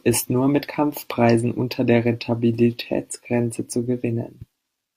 ist nur mit Kampfpreisen unter der Rentabilitätsgrenze zu gewinnen.